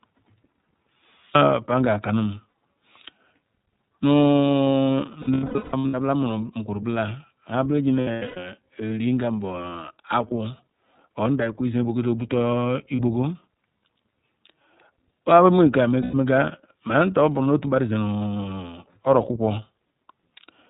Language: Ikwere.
or papa nya kanum nu ndah buk ndah nkuru bula weh ji ne eri rgaon bu aku or ndah kwu zene igbugo orha weh nnega migar megor bu noh otugbani zehj roh roo-okukwo